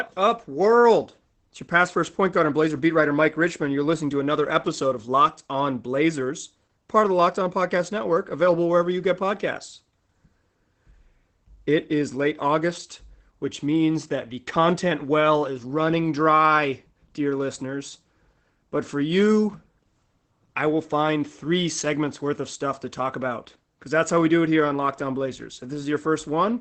up, world? It's your past first point guard and Blazer beat writer Mike Richmond. You're listening to another episode of Locked On Blazers, part of the Locked On Podcast Network, available wherever you get podcasts. It is late August, which means that the content well is running dry, dear listeners. But for you, I will find three segments worth of stuff to talk about, because that's how we do it here on Locked On Blazers. If this is your first one,